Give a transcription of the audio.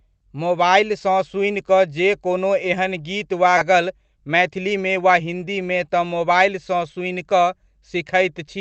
मोबाइलसँ सुनि कऽ जे कोनो एहन गीत वा लागल मैथिलीमे वा हिन्दीमे तऽ मोबाइलसँ सुनि कऽ सीखैत छी